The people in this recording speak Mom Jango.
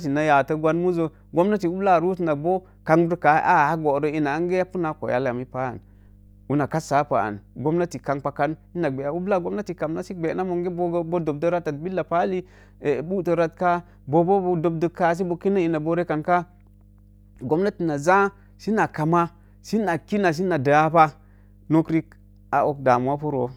na yatə gwan muzo, ublaa ruutunak book, kamrə kaa aa'a gorə ina ange a pu naa koyalumi paa an, una kassapa an, gomnati kampakan sə gbə ya, ublaa gomnati kamna sə na gbənak, monge boo boo dobdo rattak billa pa li, būutə vat kaa, boo dobduk kaa sə boo kinə ina boo rəkkan, gomnati na zaa sə na kamma si na kina sə na daa pa, nok riik a og damuwa pu roo.